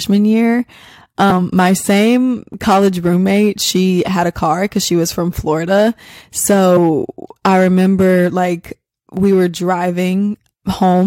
year. Um, my same college roommate, she had a car because she was from Florida. So I remember like we were driving home,